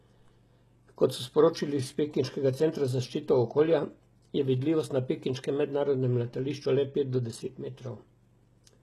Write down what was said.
Kot so sporočili s pekinškega centra za zaščito okolja, je vidljivost na pekinškem mednarodnem letališču le pet do deset metrov.